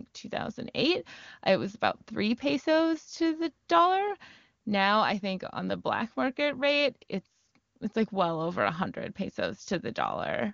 2008, it was about three pesos to the dollar. Now I think on the black market rate, it's it's like well over 100 pesos to the dollar.